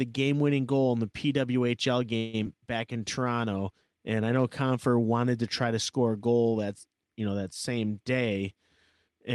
the game winning goal in the PWHL game back in Toronto. And I know Compher wanted to try to score a goal that you know that same day,